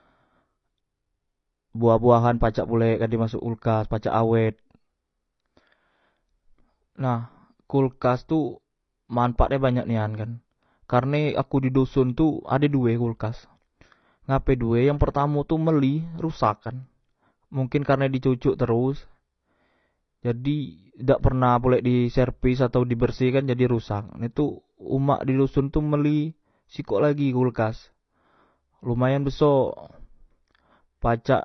buah buahan pacak pulek na dimasok kulkas pacak awet nah kulkas tu manpaat e banyak nian kan karne aku di doson tu ade due kulkas ngape due yang pertamo tu beli rusak kan mungkin karno di cocok teros jadi dak pernah pulek di serpis atau di bersike jadi rusak itu umak di doson tu beli sikok lagi kulkas lumayan besok pacak